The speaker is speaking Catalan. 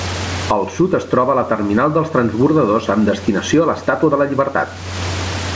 Al sud es troba la terminal dels transbordadors amb destinació a l'estàtua de la Llibertat.